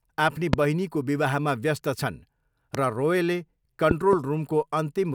आफ्नी बहिनीको विवाहमा व्यस्त छन्, र रोयले कन्ट्रोल रुमको अन्तिम